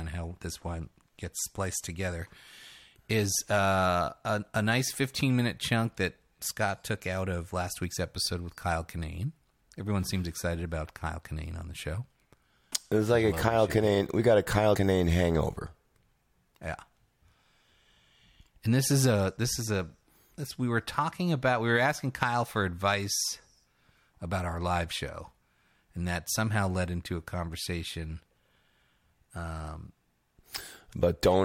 on how this one gets spliced together, is uh, a, a nice 15 minute chunk that Scott took out of last week's episode with Kyle Kinane. Everyone seems excited about Kyle Kinane on the show. It was like a Kyle Kinane. We got a Kyle Kinane hangover. Yeah. And this is a this is a this we were talking about. We were asking Kyle for advice about our live show, and that somehow led into a conversation. Um, about